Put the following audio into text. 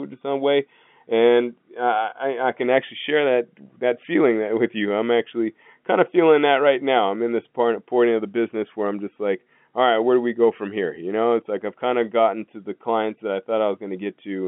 in some way and uh, I, I, can actually share that that feeling that with you. I'm actually kind of feeling that right now. I'm in this part point of the business where I'm just like, all right, where do we go from here? You know, it's like I've kind of gotten to the clients that I thought I was going to get to,